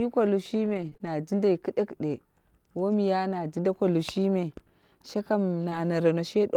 ko lushu me na jindai kiɗe- kiɗe wom ya na jinda ko lushu me shaka mi nana rano she